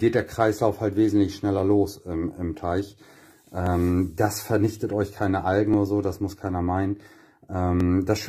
geht der Kreislauf halt wesentlich schneller los im, im Teich. Ähm, das vernichtet euch keine Algen oder so, das muss keiner meinen. Ähm, das